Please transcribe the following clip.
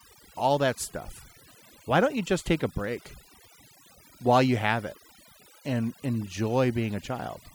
all that stuff. Why don't you just take a break while you have it and enjoy being a child